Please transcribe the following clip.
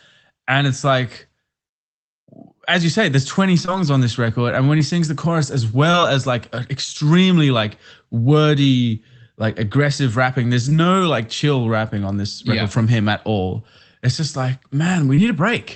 And it's like, as you say, there's 20 songs on this record. And when he sings the chorus, as well as like extremely like wordy, like aggressive rapping, there's no like chill rapping on this record yeah. from him at all. It's just like, man, we need a break.